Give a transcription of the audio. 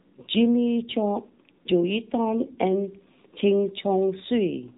Jimmy Chok Joel Tan and Chen Chong Swee